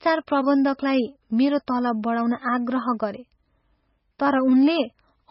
HR प्रबन्धकलाई मेरो तलब बढाउन आग्रह गरेँ तर उनले